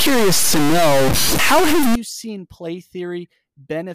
curious to know how have you seen play theory benefit